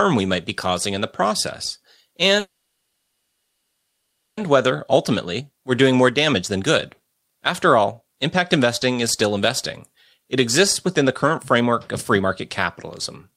harm we might be causing in the process, and whether, ultimately, we're doing more damage than good. After all, impact investing is still investing. It exists within the current framework of free market capitalism.